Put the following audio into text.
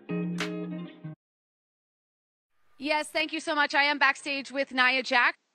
Yes, thank you so much. I am backstage with Nia Jax.